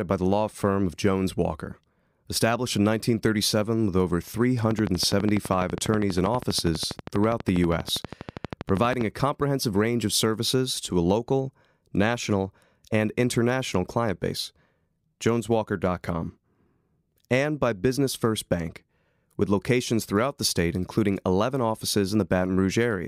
by the law firm of Jones Walker. Established in 1937 with over 375 attorneys and offices throughout the U.S., providing a comprehensive range of services to a local, national, and international client base. JonesWalker.com. And by Business First Bank, with locations throughout the state, including 11 offices in the Baton Rouge area,